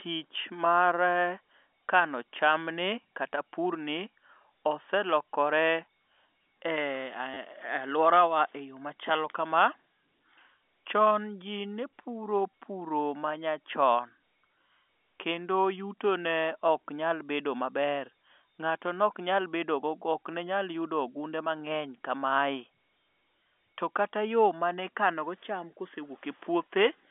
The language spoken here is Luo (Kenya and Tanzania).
Tich mar kano chamni kata purni, oselokore e aluworawa e yo machalo kama, chon ji ne puro puro manyachon, kendo yutone oknyalo bedo maber, nga'to oknyal yudo ngunde mange'ny kamae, to kata yo mane ikano go cham kane osewuok e puothe